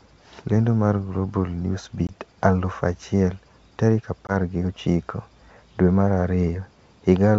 Lendo mar Global Newsbeat aluf achiel tarik apar gi ochiko dwe mar ariyo higa